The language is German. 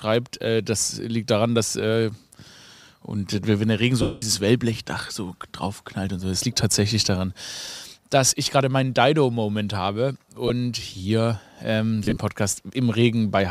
schreibt, äh, das liegt daran, dass äh, und wenn der Regen so dieses Wellblechdach so draufknallt und so, es liegt tatsächlich daran, dass ich gerade meinen Dido-Moment habe und hier ähm, den Podcast im Regen bei